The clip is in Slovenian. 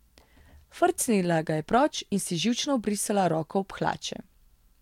Frcnila ga je proč in si živčno obrisala roko ob hlače.